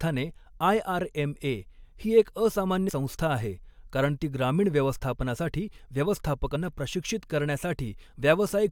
अर्थाने आयआरएमए ही एक असामान्य संस्था आहे, कारण ती ग्रामीण व्यवस्थापनासाठी व्यवस्थापकांना प्रशिक्षित करण्यासाठी व्यावसायिक